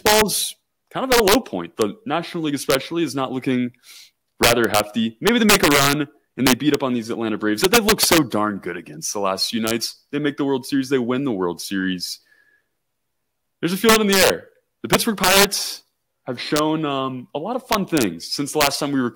baseball's kind of at a low point. The National League, especially, is not looking rather hefty. Maybe they make a run and they beat up on these Atlanta Braves that they've looked so darn good against the last few nights. They make the World Series, they win the World Series. There's a feeling in the air. The Pittsburgh Pirates have shown um, a lot of fun things since the last time we